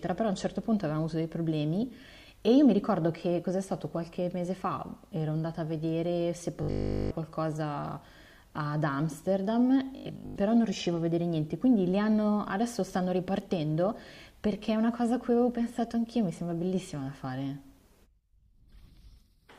però a un certo punto avevamo avuto dei problemi e io mi ricordo che cos'è stato qualche mese fa, ero andata a vedere se potevo fare qualcosa ad Amsterdam, e- però non riuscivo a vedere niente, quindi li hanno, adesso stanno ripartendo perché è una cosa a cui avevo pensato anch'io, mi sembra bellissima da fare.